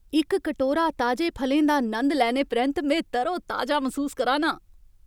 इक कटोरा ताजे फलें दा नंद लैने परैंत्त में तरोताजा मसूस करा ना आं।